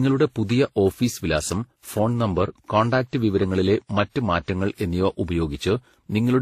നിങ്ങളുടെ പുതിയ ഓഫീസ് വിലാസം, ഫോൺ നമ്പർ, കോൺടാക്റ്റ് വിവരങ്ങളിലെ മറ്റ് മാറ്റങ്ങൾ എന്നിവ ഉപയോഗിച്ച് നിങ്ങളുടെ